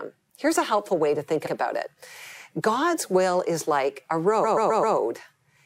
Here's a helpful way to think about it God's will is like a road